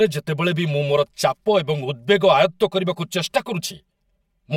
ଯେତେବେଳେ ବି ମୁଁ ମୋର ଚାପ ଏବଂ ଉଦ୍‌ବେଗ ଆୟତ୍ତ କରିବାକୁ ଚେଷ୍ଟା କରୁଛି, ମୁଁ